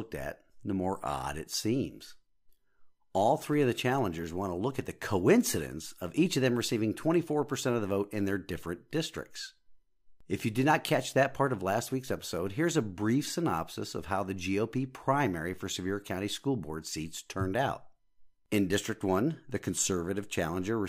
looked at, the more odd it seems. All three of the challengers want to look at the coincidence of each of them receiving 24% of the vote in their different districts. If you did not catch that part of last week's episode, here's a brief synopsis of how the GOP primary for Sevier County School Board seats turned out. In District 1, the conservative challenger